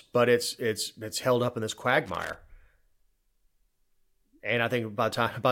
but it's it's it's held up in this quagmire. And I think by the time by